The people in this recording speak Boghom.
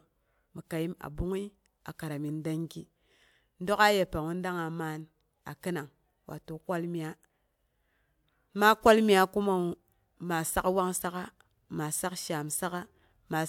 mi kəiem a bungngəi a karami dengi. Dək'a yepangngu dangnga maan a khinang watou kwalmya, ma kwalmya kumawu, ma sak wang sak'a, ma sak shaam sak'a, ma